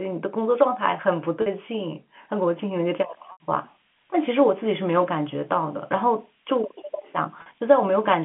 就你的工作状态很不对劲，他给我进行了一个这样的谈话，但其实我自己是没有感觉到的，然后就我就在想。就在我没有感